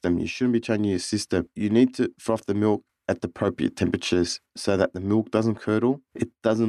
You shouldn't be changing your system. You need to froth the milk at the appropriate temperatures so that the milk doesn't curdle, it doesn't